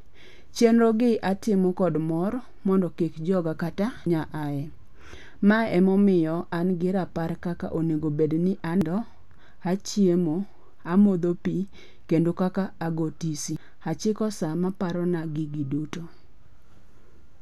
Chenro gi atimo kod mor mondo kik joga kata chunya ae. Mae emomiyo an gi rapar kaka onegobed ni anindo, achiemo, amodho pi kendo kaka ago tisi. Achiko sa maparona gigi duto.